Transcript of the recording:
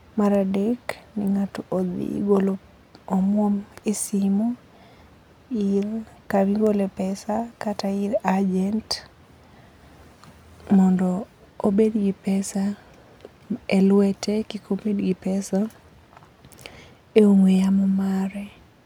Mar adek, ng'ato odhi golo omwom e simu kama igole pesa kata ir agent mondo obed gi pesa e lwete, kik obedgi pesa e ong'we yamo mare.